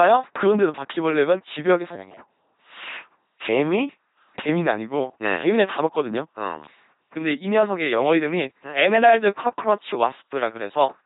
그런데도 바퀴벌레만 집요하게 사냥해요. 개미? 개미는 아니고 예. 개미는 다 먹거든요. 어. 근데 이 녀석의 영어 이름이 예. 에메랄드 커크로치 와스프라 그래서